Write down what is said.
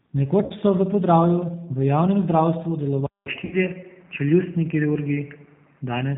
Nekoč so v Podravju v javnem zdravstvu delovali štirje čeljustni kirurgi, danes